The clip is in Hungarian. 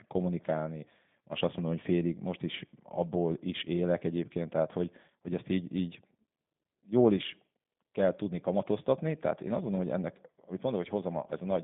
kommunikálni, most azt mondom, hogy félig most is abból is élek egyébként, tehát hogy, hogy ezt így, így jól is kell tudni kamatoztatni, tehát én azt gondolom, hogy ennek, amit mondom, hogy hozom a, ez a nagy